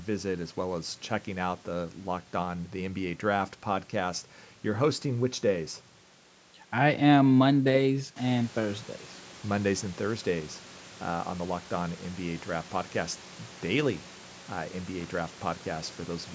visit, as well as checking out the Locked On, the NBA Draft podcast. You're hosting which days? I am Mondays and Thursdays. Mondays and Thursdays uh, on the Locked On NBA Draft Podcast daily uh, NBA Draft Podcast for those of